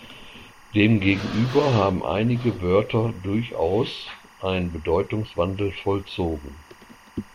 Demgegenüber haben einige Wörter durchaus einen Bedeutungswandel vollzogen.